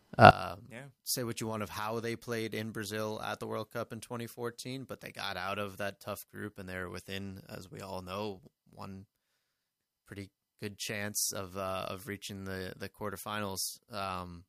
Um, yeah. Say what you want of how they played in Brazil at the World Cup in 2014, but they got out of that tough group and they're within, as we all know, one pretty good chance of uh, of reaching the the quarterfinals, um,